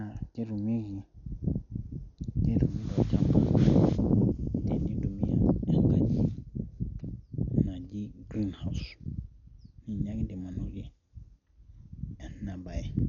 ketumieki tenintumia enkaji naji greenhouse.